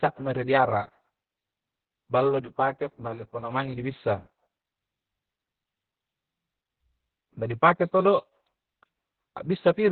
ca'mara di ara' ballo di pakai pale punna maengi di bissa' na dipakai todo a'bissa